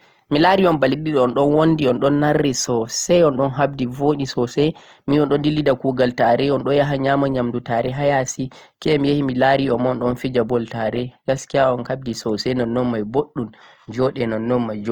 mi laari on balɗe ɗiɗi ɗo on ɗon wonndi on ɗon narri soosay on ɗon haɓdii bo'ɗi soosay, mi yi on ɗon dillida kuugal 'tare', on ɗo yaha on nyaama nyaamndu 'tare' haa yaasi keya ma mi lari on ɗon fi ja ball 'tare', 'gaskiya' on kabdi soosay nonnon may booɗɗum jo'ɗe nonnon may